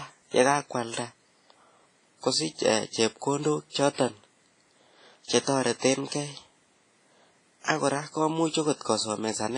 yekakwalda kosich ee chepkondok choton chetoretengee ak koraa komuch okot kosomesanen